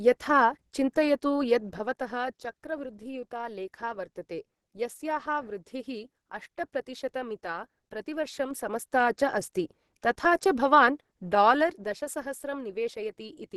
यथा, चिन्तयतु यत् भवतः चक्रवृद्धियुता लेखा वर्तते यस्याः वृद्धिः अष्ट प्रतिशत मिता, प्रतिवर्षं समस्ता च अस्ति, तथा च भवान् डालार दशसहस्रं निवेशयति इति।